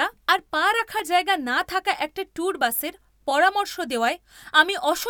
আর পা রাখার জায়গা না থাকা একটা ট্যুর বাসের পরামর্শ দেওয়ায় আমি